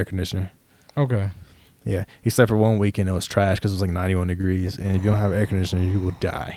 conditioner. Okay. Yeah, except for one weekend it was trash because it was like 91 degrees, and if you don't have air conditioning, you will die,